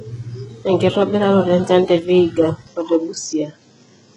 enkitobiraroto enchan te Busia o the Vihiga